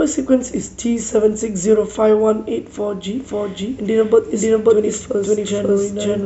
sequence is T seven six zero five one eight four G and date of birth is twenty first January nineteen